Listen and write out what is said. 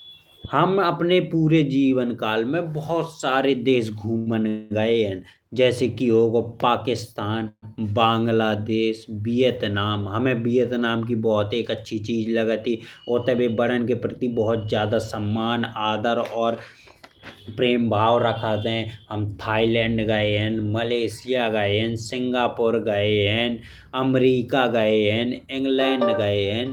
हम अपने पूरे जीवन काल में बहुत सारे देश घूमन गए हैं, जैसे कि हो गओ पाकिस्तान, बांग्लादेश, वियतनाम। हमें वियतनाम की एक बहुत अच्छी चीज लागत ही उतते बे बदन के प्रति बहुत ज्यादा सम्मान आदर और प्रेम भाव रखत है। हम थाईलैंड गए हैं मलेशिया गए हैं सिंगापुर गए हैं अमेरिका गए हैं। इंग्लैंड गए हैं